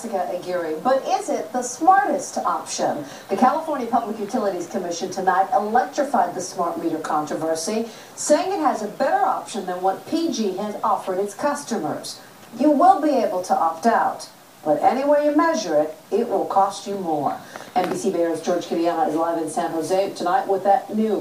Jessica Aguirre. But is it the smartest option? The California Public Utilities Commission tonight electrified the smart meter controversy, saying it has a better option than what PG has offered its customers. You will be able to opt out. But any way you measure it, it will cost you more. NBC Bay Area's George Kiriyama is live in San Jose tonight with that new